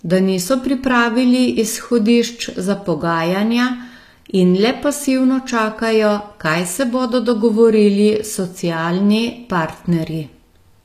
da niso pripravili izhodišč za pogajanja in le pasivno čakajo, kaj se bodo dogovorili socialni partnerji.